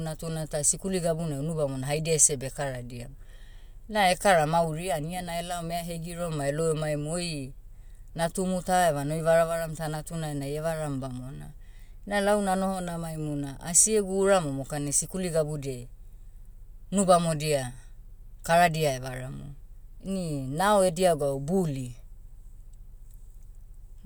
natuna ta sikuli gabunai unu bamona haidia ese bekaradiam. Na ekaram auri an iana elaom ea hegirom ma elou emaim oi, natumu tah evana oi varavaram ta natuna enai evaram bamona. Na lau nanoho namaimu na asi egu ura momokani sikuli gabudiai, unu bamodia, karadia evaramu. Ini nao edia gwau bully.